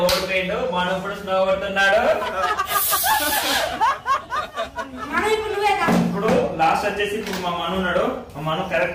ఓడిపోయిండు మన ఇప్పుడు స్నో పడుతున్నాడు ఇప్పుడు లాస్ట్ వచ్చేసి ఇప్పుడు మా మను ఉన్నాడు మా మను కరెక్ట్